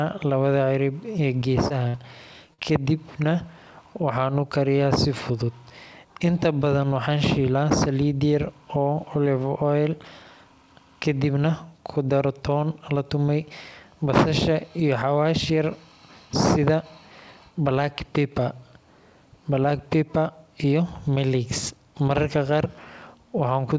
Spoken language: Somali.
labada cirib ee geesaha, ka dibna waxaan u kariyaa si fudud. Inta badan waxaan shiilaa saliid yar oo olive oil ah, kadibna ku daro toon la tumay, basasha, iyo xawaash yar sida black pepper iyo milix. Mararka qaar waxaan ku